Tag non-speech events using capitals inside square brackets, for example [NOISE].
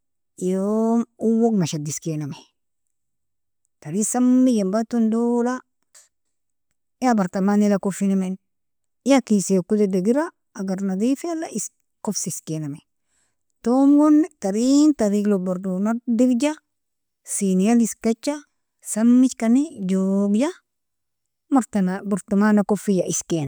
youm owga mashado iskinami, trin samija baton dola ya bartamaneila kofinamn, ya kesiko digera igar nadifeila [HESITATION] kof iskinami, tomo gon tarin tariglog bardo fadifja sinil iskija samijkani jogja bartaman [HESITATION] kofija iskinami.